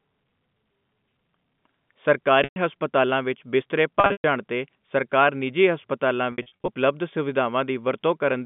ਸਰਕਾਰੀ ਹਸਪਤਾਲਾਂ ਵਿੱਚ ਬਿਸਤਰੇ ਭਰ ਜਾਣ ਤੇ ਸਰਕਾਰ ਨਿਜੀ ਹਸਪਤਾਲਾਂ ਵਿੱਚ ਉਪਲਭਧ ਸੁਵਿਧਾਵਾਂ ਦੀ ਵਰਤੋਂ ਕਰਨ